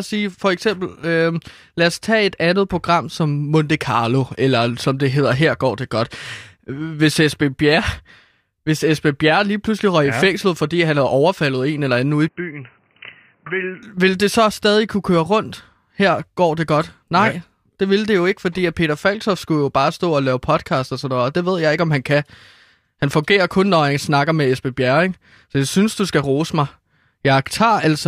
sige, for eksempel, øh, lad os tage et andet program som Monte Carlo, eller som det hedder, her går det godt. Hvis SB Bjerre, hvis SB Bjerre lige pludselig røg ja. i fængslet, fordi han havde overfaldet en eller anden ude i byen, vil, vil det så stadig kunne køre rundt? Her går det godt. Nej, ja. Det ville det jo ikke, fordi at Peter Falktoft skulle jo bare stå og lave podcast og sådan noget, og det ved jeg ikke, om han kan. Han fungerer kun, når han snakker med Esben Bjerring. Så jeg synes, du skal rose mig. Jeg tager altså